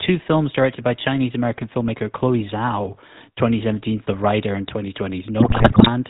two films directed by Chinese American filmmaker Chloe Zhao 2017's The Rider and 2020's Nomadland.